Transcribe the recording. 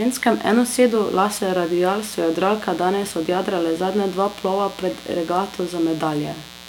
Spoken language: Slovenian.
ženskem enosedu laser radial so jadralke danes odjadrale zadnja dva plova pred regato za medalje.